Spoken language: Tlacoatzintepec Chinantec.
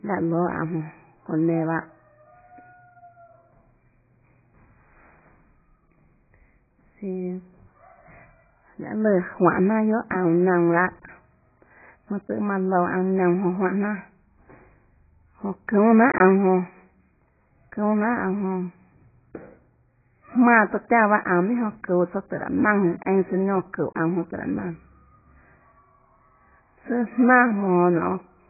naunã lahâ mønâ tøhê manã louã aunå naunã jonã juánhã jnanà jonã çuúnâ jnanhà aunå jonã çuúnâ jnanhà aunå jonã jmánã taã tiánã aunå minhà jonã çuhå tsouã tùhå aâ maùnã einã søã niónã çíhå aunå jonã tùhå raâ maùnã søà jnanà jmonå nonê